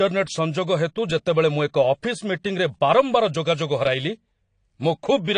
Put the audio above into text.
internet ସଂଯୋଗ ହେତୁ ଯେତେବେଳେ ମୁଁ ଏକ ଅଫିସ୍‌ ମିଟିଂରେ ବାରମ୍ବାର ଯୋଗାଯୋଗ ହରାଇଲି, ମୁଁ ଖୁବ୍